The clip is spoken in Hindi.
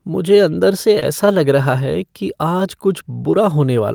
मुझे अंदर से ऐसा लग रहा है कि आज कुछ बुरा होने वाला